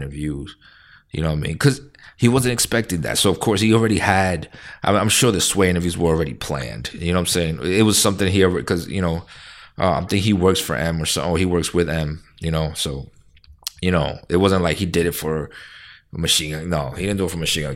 interviews you know what i mean because he wasn't expecting that. So of course he already had. I'm, sure the Sway interviews were already planned. You know what I'm saying? It was something here because you know, uh, I think he works for M or so. he works with M. You know, so you know it wasn't like he did it for Machine Gun. No, he didn't do it for Machine Gun